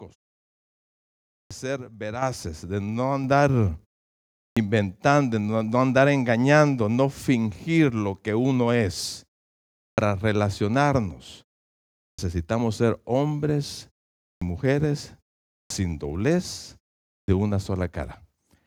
francos, de ser veraces, de no andar inventando, de no andar engañando, no fingir lo que uno es para relacionarnos. Necesitamos ser hombres mujeres sin doblez de una sola cara.